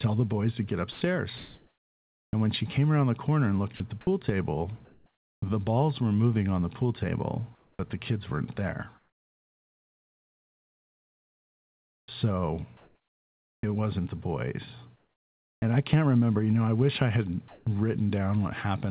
tell the boys to get upstairs. And when she came around the corner and looked at the pool table, the balls were moving on the pool table, but the kids weren't there. So it wasn't the boys. And I can't remember, you know, I wish I had written down what happened.